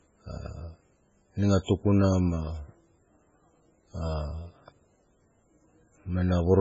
ning a tukuna me a me na voro